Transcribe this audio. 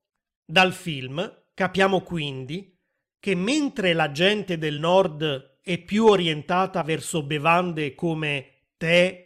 Dal film capiamo quindi che mentre la gente del nord è più orientata verso bevande come tè